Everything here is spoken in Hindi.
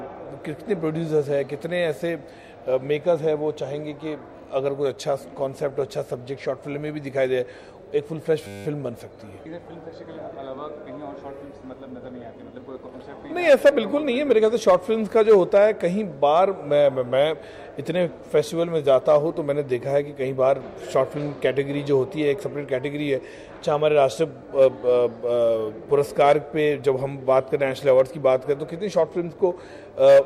कितने प्रोड्यूसर्स हैं कितने ऐसे मेकर्स uh, हैं वो चाहेंगे कि अगर कोई अच्छा कॉन्सेप्ट अच्छा सब्जेक्ट शॉर्ट फिल्म में भी दिखाई दे एक फुल फ्रेश फिल्म बन सकती है इधर फिल्म के अलावा कहीं और शॉर्ट फिल्म मतलब नजर नहीं आती मतलब नहीं ऐसा बिल्कुल नहीं है मेरे ख्याल से शॉर्ट फिल्म का जो होता है कहीं बार मैं मैं इतने फेस्टिवल में जाता हूँ तो मैंने देखा है कि कई बार शॉर्ट फिल्म कैटेगरी जो होती है एक सेपरेट कैटेगरी है चाहे हमारे राष्ट्रीय पुरस्कार पे जब हम बात करें नेशनल अवार्ड्स की बात करें तो कितनी शॉर्ट फिल्म को